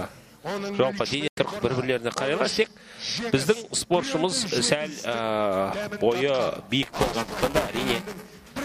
жалпы дене тұрқы бір бірлеріне қарайлас тек біздің спортшымыз сәл бойы биік болғандықтан да әрине